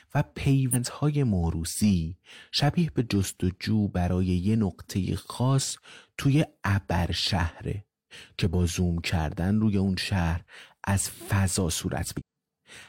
و های موروسی شبیه به جستجو برای یه نقطه خاص توی ابر شهره که با زوم کردن روی اون شهر از فضا صورت